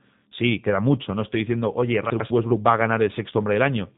Sí, queda mucho, no estoy diciendo, oye, Russell Westbrook va a ganar el sexto hombre del año,